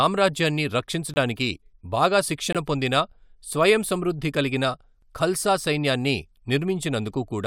సామ్రాజ్యాన్ని రక్షించడానికి బాగా శిక్షణ పొందిన, స్వయం సమృద్ధి కలిగిన ఖల్సా సైన్యాన్ని నిర్మించినందుకు కూడా